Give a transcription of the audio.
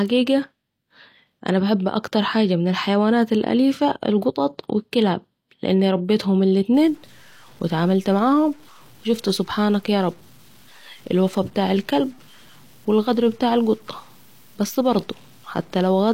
الحقيقة، أنا بحب أكتر حاجة من الحيوانات الأليفة: القطط والكلاب، لأني ربّيت الاتنين واتعاملت معاهم. وشوفت، سبحانك يا رب، الوفا بتاع الكلب... والغدر بتاع القطة! بس برضو، حتى لو